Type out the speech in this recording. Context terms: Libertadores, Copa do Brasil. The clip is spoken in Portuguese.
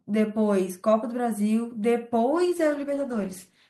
depois Copa do Brasil, depois é o Libertadores.